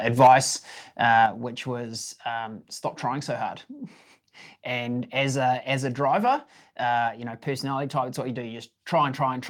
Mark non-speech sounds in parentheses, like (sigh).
advice, uh, which was um, stop trying so hard. (laughs) and as a as a driver, uh, you know, personality type, it's what you do. You just try and try and